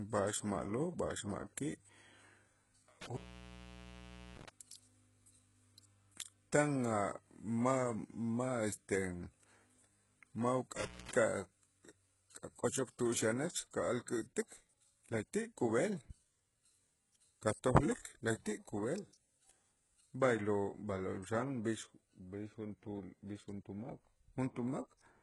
b'a'ax ma'lo', b'a'ax ma' ki', tan a' ma' ma' este ma' uk'atij ka- kak'ochok tu'ux yanech ka'alkätuk la'ayti' kub'el katuklik la'ayti' kub'el, b'aylo' b'aylo' xan b'ix b'ix juntuul juntuu mak juntuu mak